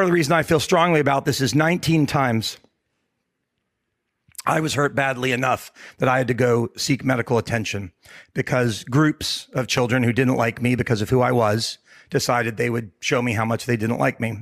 of the reason I feel strongly about this is 19 times I was hurt badly enough that I had to go seek medical attention because groups of children who didn't like me because of who I was decided they would show me how much they didn't like me. It